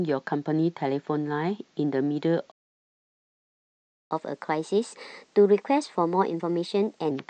your company telephone line in the middle of a crisis to request for more information and